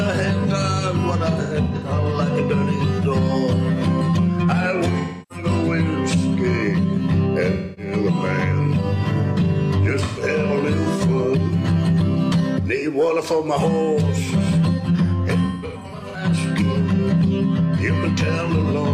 water for my horse. It's all I'm asking. You can tell the